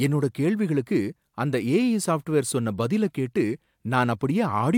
என்னோட கேள்விகளுக்கு அந்த ஏஐ சாஃப்ட்வேர் சொன்ன பதில கேட்டு நான் அப்படியே ஆடிப்